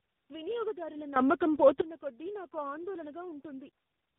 వినియోగదారుల నమ్మకం పోతున్నకొద్దీ నాకు ఆందోళనగా ఉంటుంది.